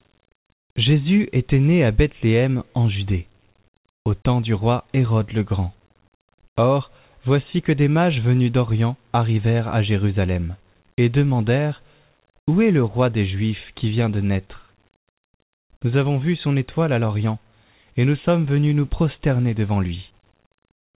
Jésus était né à Bethléem en Judée, au temps du roi Hérode le Grand. Or, voici que des mages venus d'Orient arrivèrent à Jérusalem et demandèrent Où est le roi des Juifs qui vient de naître Nous avons vu son étoile à l'Orient, et nous sommes venus nous prosterner devant lui.